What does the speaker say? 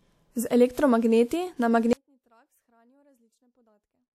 Z elektromagneti na magnetni